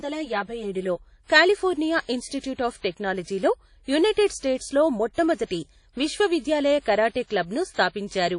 వందల యాభైఏడులో California Institute of టెక్నాలజీలో యునైటెడ్ స్టేట్స్లో మొట్టమొదటి విశ్వవిద్యాలయ కరాటే క్లబ్ను స్థాపించారు.